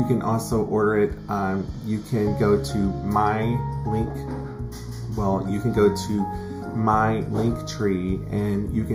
can also order it. Um, you can go to my link. Well, you can go to my link tree and you can